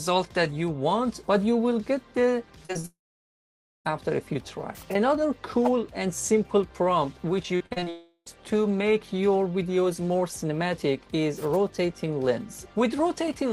result that you want, but you will get the after a few tries. Another cool and simple prompt which you can to make your videos more cinematic is rotating lens. With rotating